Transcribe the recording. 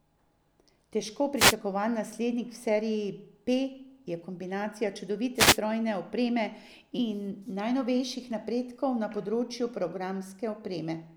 Težko pričakovan naslednik v seriji P je kombinacija čudovite strojne opreme in najnovejših napredkov na področju programske opreme.